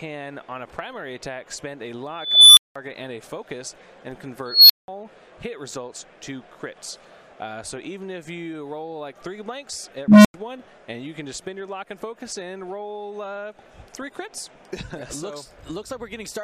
can, on a primary attack, spend a lock target and a focus and convert all hit results to crits. Uh, so even if you roll like three blanks at one, and you can just spin your lock and focus and roll uh, three crits. so. looks, looks like we're getting started